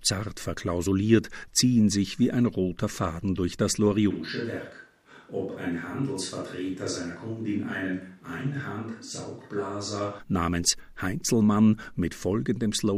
zart verklausuliert, ziehen sich wie ein roter Faden durch das Loriotsche Werk. Ob ein Handelsvertreter seiner Kundin einen Einhand-Saugblaser namens Heinzelmann mit folgendem Slogan